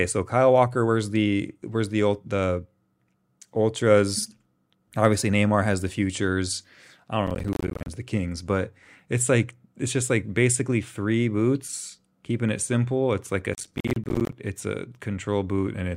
so Kyle Walker, where's the where's the old the ultras? Obviously, Neymar has the futures. I don't really who really wins the Kings, but it's like it's just like basically three boots. Keeping it simple, it's like a speed boot, it's a control boot, and it's